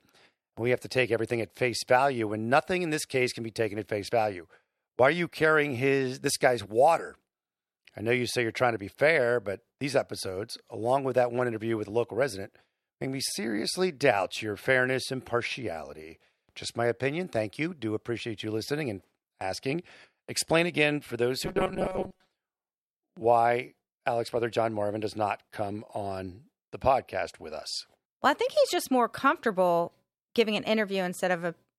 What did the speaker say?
We have to take everything at face value, and nothing in this case can be taken at face value. Why are you carrying his this guy's water? I know you say you're trying to be fair, but these episodes, along with that one interview with a local resident, make me seriously doubt your fairness and partiality. Just my opinion. Thank you. Do appreciate you listening and asking. Explain again for those who don't know why Alex brother John Marvin does not come on the podcast with us. Well, I think he's just more comfortable giving an interview instead of